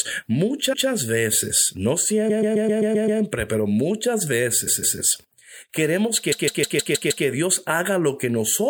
muchas veces, no siempre, pero muchas veces, queremos que Dios haga lo que nosotros